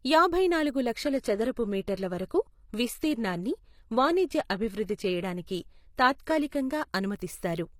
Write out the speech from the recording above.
యాభై నాలుగు లక్షల చదరపు మీటర్ల వరకూ విస్తీర్ణాన్ని వాణిజ్య అభిృద్ధి చేయడానికి తాత్కాలికంగా అనుమతిస్తారు.